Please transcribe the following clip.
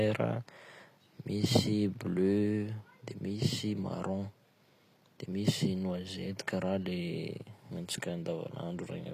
a, misy bleu de misy marron de misy noisette karaha le gn'antsika andavanandro regny